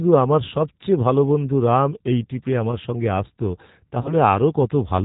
শুধু আমার সবচেয়ে ভালো বন্ধু রাম এই ট্রিপে আমার সঙ্গে আসত! তাহলে আরও কত ভালো